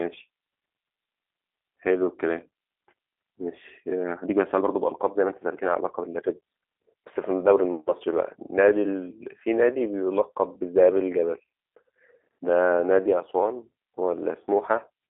ماشي حلو الكلام ماشي آه، هديك بقى سؤال برضه بألقاب زي ما انت سألتني على لقب الريدز بس في الدوري المصري بقى نادي ال... في نادي بيلقب بذئاب الجبل ده نادي أسوان ولا سموحة